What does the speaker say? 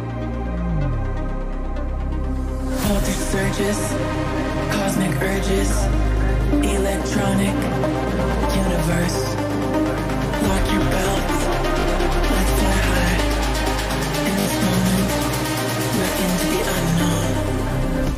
urges, cosmic urges, electronic universe. Lock your belt, let's fly high. In this moment, we're into the